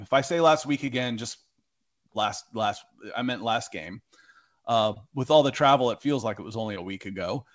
If I say last week again, just last last I meant last game. Uh, with all the travel, it feels like it was only a week ago.